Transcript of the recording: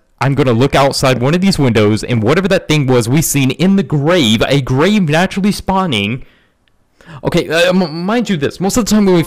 I'm going to look outside one of these windows and whatever that thing was we seen in the grave, a grave naturally spawning Okay, uh, mind you this, most of the time when we